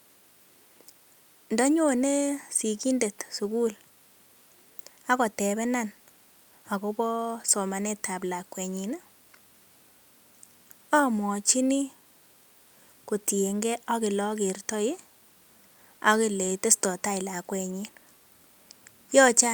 ndo nyone sigindet sugul ak kotebenan agobo somanetab lakwenyin amwachini kotienge ak ole agertoi akole testo tai lakwenyi. Yoche